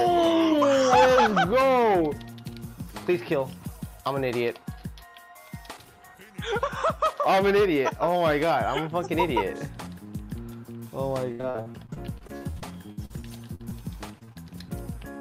Oh, let's go! Please kill. I'm an idiot. I'm an idiot. Oh my god, I'm a fucking idiot. Oh my god.